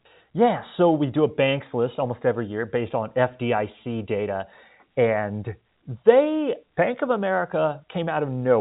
Yeah, so we do a banks list almost every year based on FDIC data, and they Bank of America came out of